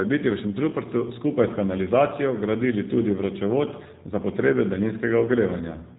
morebiti v Šentrupertu skupaj s kanalizacijo gradili tudi vročevod za potrebe daljinskega ogrevanja.